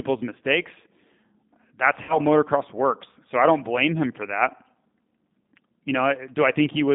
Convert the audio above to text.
people's mistakes. That's motocross works. So I don't blame him for that you know, do I think he